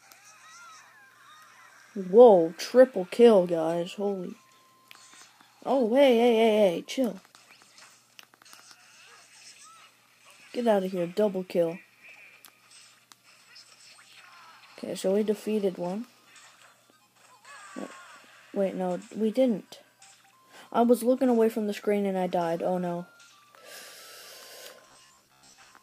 Whoa, triple kill, guys. Holy. Oh, hey, hey, hey, hey, chill. Get out of here, double kill. Okay, so we defeated one. Wait, no, we didn't. I was looking away from the screen and I died. Oh no.